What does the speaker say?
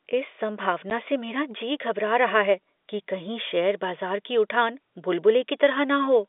इस संभावना से मेरा जी घबरा रहा है कि कहीं शेयर बाज़ार की उठान बुलबुले की तरह न हो।